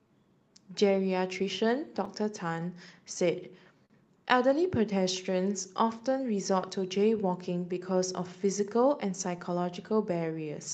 geriatrician Doctor Tan said elderly pedestrians often resort to jaywalking because of physical and psychological barriers